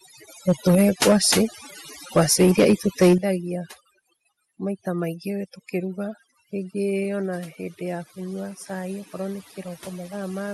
gũtũhe ngwaci, ngwaci iria itũteithagia, maita maingĩ tũkĩruga, rĩngĩ ona hĩndĩ ya kũnyua caĩ, okorwo nĩ kĩroko mathaa ma